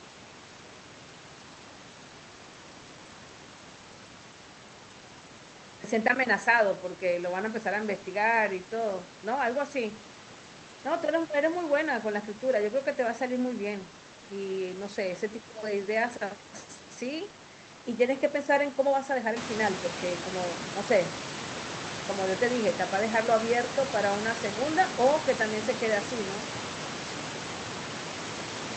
Se siente amenazado porque lo van a empezar a investigar y todo. No, algo así. No, tú eres, eres muy buena con la escritura. Yo creo que te va a salir muy bien. Y no sé, ese tipo de ideas sí y tienes que pensar en cómo vas a dejar el final, porque como, no sé, como yo te dije, capaz dejarlo abierto para una segunda o que también se quede así, ¿no?